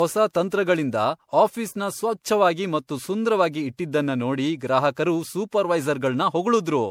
ಹೊಸ ತಂತ್ರಗಳಿಂದ ಆಫಿಸ್ನ ಸ್ವಚ್ಛವಾಗಿ ಮತ್ತು ಸುಂದ್ರವಾಗಿ ಇಟ್ಟಿದ್ದನ್ನ ನೋಡಿ ಗ್ರಾಹಕರು ಸೂಪರ್ವೈಸರ್ ಗಳನ್ನು ಹೋಗಳುದ್ರು.